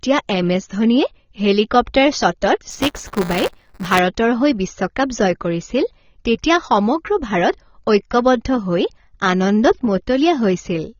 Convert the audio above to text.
M S ধোনীয়ে helicopter শ্বটত six কোবাই ভাৰতৰ হৈ বিশ্বকাপ জয় কৰিছিল তেতিয়া সমগ্ৰ ভাৰত ঐক্যবদ্ধ হৈ আনন্দত মতলীয়া হৈছিল।